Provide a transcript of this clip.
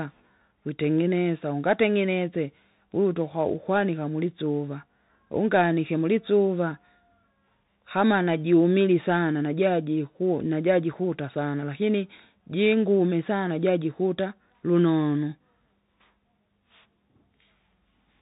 witengenesa ungatengenese, wuto ukwau- ukwanika musisuva. Unganike mlisuva, kama najumili sana najajiku- najajikuta sana lakini jingume sana jajikutalunonu.